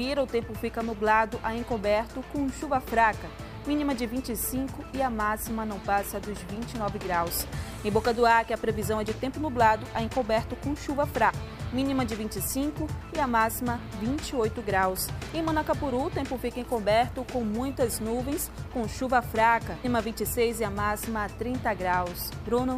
o tempo fica nublado a encoberto com chuva fraca, mínima de 25 e a máxima não passa dos 29 graus. Em Boca do Acre, a previsão é de tempo nublado a encoberto com chuva fraca, mínima de 25 e a máxima 28 graus. Em Manacapuru, o tempo fica encoberto com muitas nuvens, com chuva fraca, mínima 26 e a máxima 30 graus. Bruno?